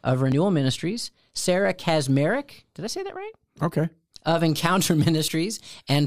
of Renewal Ministries, Sarah Kaczmarek. Did I say that right? Okay of Encounter Ministries, and